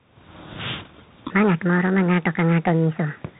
Ma ng�at moro ma ng�ato ka ng�ato nyiso.